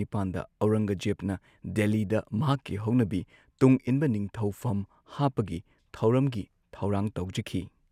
ꯅꯤꯄꯥꯟꯗ ꯑꯧꯔꯪꯒꯖꯦꯕꯅ ꯗꯦꯜꯂꯤꯗ ꯃꯍꯥꯛꯀꯤ ꯍꯧꯅꯕꯤ ꯇꯨꯡꯏꯟꯕ ꯅꯤꯡꯊꯧꯐꯝ ꯍꯥꯞꯄꯒꯤ ꯊꯧꯔꯝꯒꯤ ꯊꯧꯔꯥꯡ ꯇꯧꯖꯈꯤ꯫